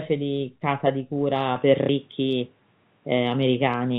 di casa di cura per ricchi, eh, americani.